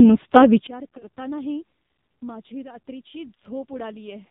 नुसता विचार करतानाही माझी रात्रीची झोप उडालीये.